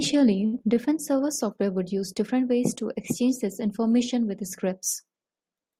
Initially, different server software would use different ways to exchange this information with scripts.